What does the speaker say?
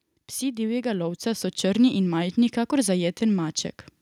Psi divjega lovca so črni in majhni, kakor zajeten maček.